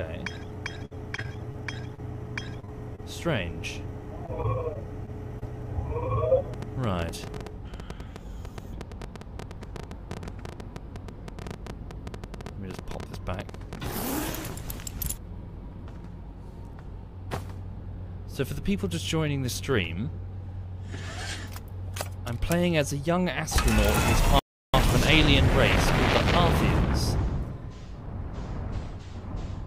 Okay. Strange. Right. Let me just pop this back. So for the people just joining the stream, I'm playing as a young astronaut who is part of an alien race called the Hearthians.